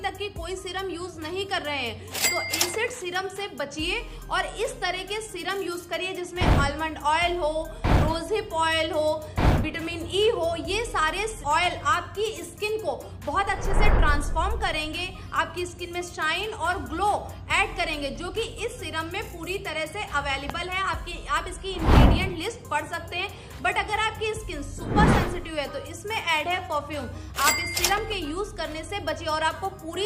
तक की कोई सिरम यूज नहीं कर रहे हैं तो एसिड सिरम से बचिए और इस तरह के सिरम यूज करिए जिसमें आलमंड ऑयल हो रोज हिप ऑयल हो विटामिन ई e हो ये सारे ऑयल आपकी स्किन को बहुत अच्छे से ट्रांसफॉर्म करेंगे आपकी स्किन में शाइन और ग्लो चाहिए जो कि इस सीरम में पूरी तरह से अवेलेबल है आपकी आप इसकी इंग्रेडिएंट लिस्ट पढ़ सकते हैं बट अगर आपकी स्किन सुपर सेंसिटिव है तो इसमें ऐड है परफ्यूम आप इस सीरम के यूज करने से बचिए और आपको पूरी